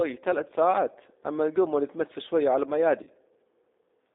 تلات ساعات، اما نجوموا نتمشوا شويه على ما ياجي